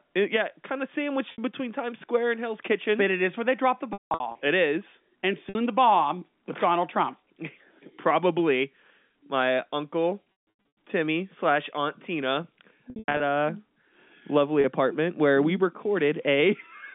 It- yeah, kind of sandwiched in between Times Square and Hell's Kitchen. But it is where they drop the ball, it is and soon the bomb with Donald Trump. probably my uncle Timmy slash Aunt Tina hmm. at a lovely apartment where we recorded a